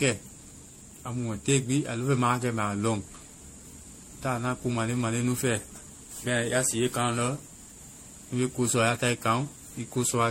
kɛ. Amu te gbi ai lɔnfeŋ ma wa kɛ mɛ a lɔn. Ŋ taa na ko mande mande nu fɛ. Bɛma ya siie kaŋ lɔndɔ, i be ko sɔ. Ya tae kaŋ, i ko sɔ